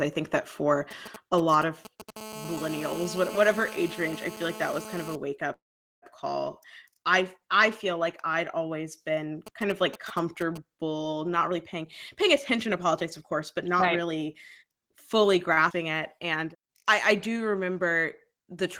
I think that for a lot of millennials, whatever age range, I feel like that was kind of a wake up call. I I feel like I'd always been kind of like comfortable, not really paying paying attention to politics, of course, but not right. really fully grasping it. And I, I do remember the